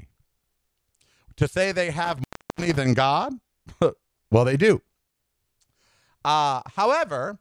To say they have than God, well, they do. Uh, however,